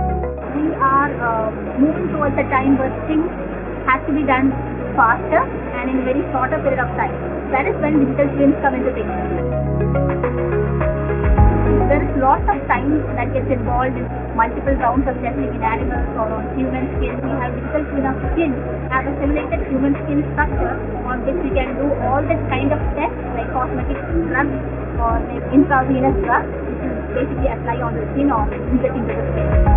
towards a time where things has to be done faster and in a very shorter period of time. So that is when digital twins come into picture. There is a lot of time that gets involved in multiple rounds of testing in animals or on human skin. We have digital twin of skin, have a simulated human skin structure on which you can do all that kind of tests like cosmetic drugs or intravenous drug which you basically apply on the skin or inject into the skin